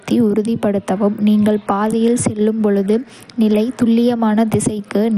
உறுதிப்படுத்தவும் நீங்கள் பாதையில் செல்லும்போது நிலை துல்லியமான திசைக்கு,